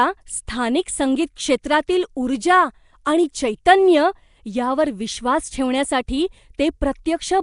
स्थानिक संगीत क्षेत्रातील ऊर्जा आणि चैतन्य यावर विश्वास ठेवण्यासाठी ते प्रत्यक्ष